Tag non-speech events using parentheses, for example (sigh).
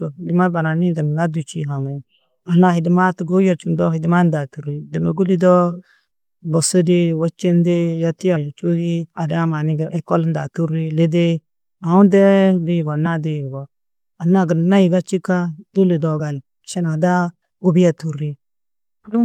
(unintelligible) baraniĩ gunna du čî haŋiĩ. Anna-ã hidima-ã tûgohu yerčundoo hidima hundã tûrri. Dûnogi lidoo bosidi, wečindi yo tia-ã čûi, ada-ã mannu ge êkol hundã tûri lidi. Aũ dee du yugonnaá du yugó. Anna-ã gunna yiga čîkã du lidoo gali, ašan ada-ã gubia tûri.